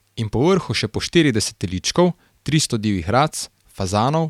In po vrhu še po štirideset teličkov, tristo divjih rac, fazanov